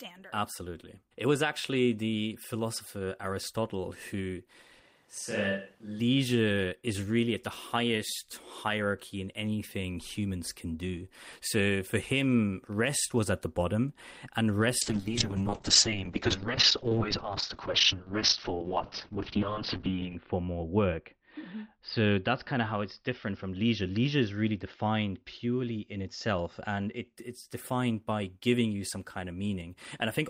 standard. Absolutely. It was actually the philosopher Aristotle who said leisure is really at the highest hierarchy in anything humans can do. So for him, rest was at the bottom, and rest and leisure were not the same because rest always asked the question, rest for what? With the answer being for more work. So that's kind of how it's different from leisure. Leisure is really defined purely in itself and it, it's defined by giving you some kind of meaning. And I think